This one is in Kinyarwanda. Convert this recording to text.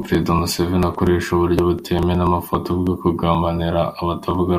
Perezida Museveni adakoresha uburyo butemewe n'amategeko bwo kugambanira abatavuga